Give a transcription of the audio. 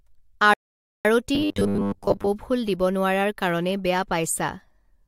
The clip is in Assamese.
আৰতি তুমি মোক কপৌফুল দিব নোৱাৰাৰ কাৰণে বেয়া পাইছা